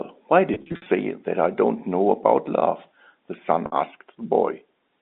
why did you say that I don't know about love?" the sun asked the boy.